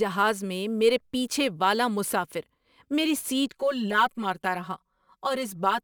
جہاز میں میرے پیچھے والا مسافر میری سیٹ کو لات مارتا رہا اور اس بات